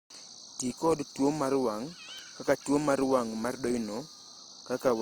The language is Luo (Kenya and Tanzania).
"Ti kod ""tuwo mar wang'"" kata ""tuwo mar wang' mar Doyne"" kaka